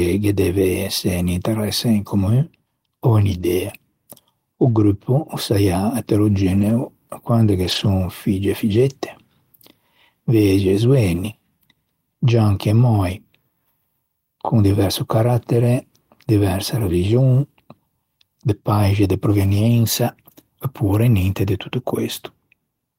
ghe deve ëse un interesse in commun ò unn'idea. O gruppo o siaiâ eterogeneo quande ghe son figgi e figgette, vegi e zoeni, gianchi e moi, con diverso carattere, diversa religion, de paixi de proveniensa opure ninte de tutto questo.